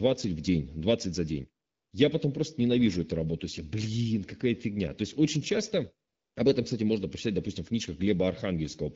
20 в день, 20 за день. Я потом просто ненавижу эту работу. То есть я, блин, какая фигня. То есть очень часто об этом, кстати, можно прочитать, допустим, в книжках Глеба Архангельского по